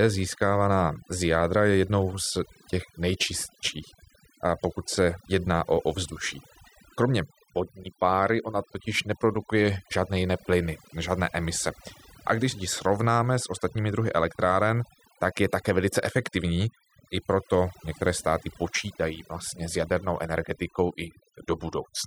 získávaná z jádra je jednou z těch nejčistších, pokud se jedná o ovzduší. Kromě vodní páry, ona totiž neprodukuje žádné jiné plyny, žádné emise. A když ji srovnáme s ostatními druhy elektráren, tak je také velice efektivní, i proto některé státy počítají vlastně s jadernou energetikou i do budoucna.